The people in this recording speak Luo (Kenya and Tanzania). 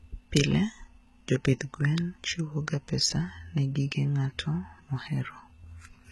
Pile, jopith mag gwen chiwoga pesa ne gige ng'ato mohero.